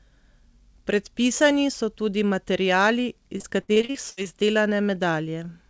Predpisani so tudi materiali, iz katerih so izdelane medalje.